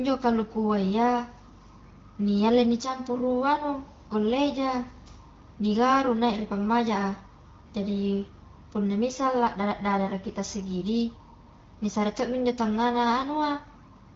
injo kalukua ia ni alle ni campuru anu golla eja, digaru naik ri pammaja a, jadi punna misal a dada-dadaraki tassikidi nisare to mi injo tangana anua